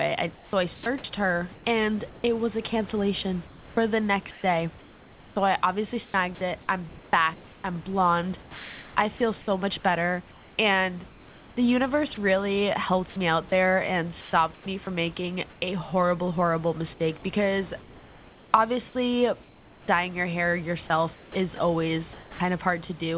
away? I, so I searched her and it was a cancellation for the next day. So I obviously snagged it. I'm back. I'm blonde. I feel so much better. And the universe really helped me out there and stopped me from making a horrible, horrible mistake because obviously dyeing your hair yourself is always kind of hard to do.